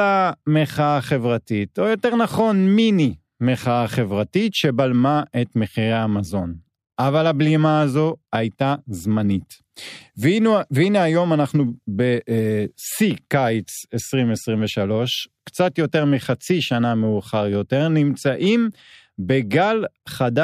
לה מחאה חברתית, או יותר נכון, מיני מחאה חברתית שבלמה את מחירי המזון. אבל הבלימה הזו הייתה זמנית. והנה, והנה היום אנחנו בשיא אה, קיץ 2023, קצת יותר מחצי שנה מאוחר יותר, נמצאים בגל חדש